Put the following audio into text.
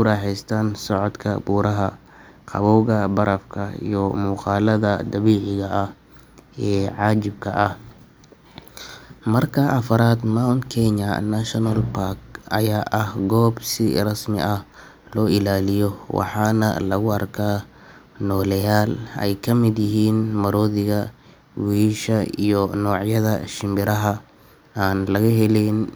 raaxaystaan socodka buuraha, qabowga barafka, iyo muuqaalada dabiiciga ah ee cajiibka ah. Marka afraad, Mount Kenya National Park ayaa ah goob si rasmi ah loo ilaaliyo, waxaana lagu arkaa nooleyaal ay ka mid yihiin maroodiga, wiyisha, iyo noocyada shimbiraha aan laga helin